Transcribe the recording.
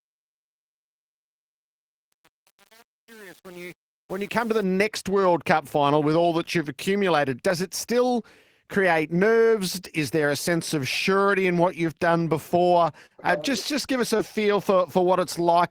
their the excellence over a long period of time. I am curious when you when you come to the next World Cup final with all that you've accumulated, does it still create nerves? Is there a sense of surety in what you've done before? Uh, just just give us a feel for for what it's like